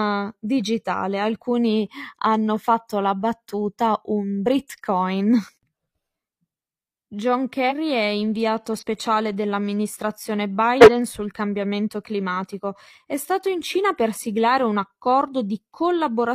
digitale. Alcuni hanno fatto la battuta un Bitcoin. John Kerry è inviato speciale dell'amministrazione Biden sul cambiamento climatico. È stato in Cina per siglare un accordo di collaborazione